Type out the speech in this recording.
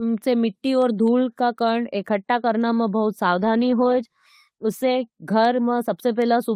से मिट्टी के कण इकट्ठा करने में आसानी होई। घर में हम सबसे पहले